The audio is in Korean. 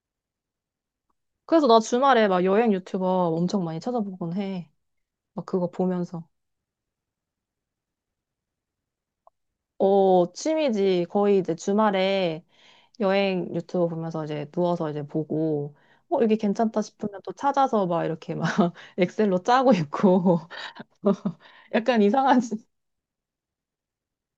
그래서 나 주말에 막 여행 유튜버 엄청 많이 찾아보곤 해. 막 그거 보면서. 어, 취미지. 거의 이제 주말에 여행 유튜브 보면서 이제 누워서 이제 보고, 어, 이게 괜찮다 싶으면 또 찾아서 막 이렇게 막 엑셀로 짜고 있고. 약간 이상한, 지-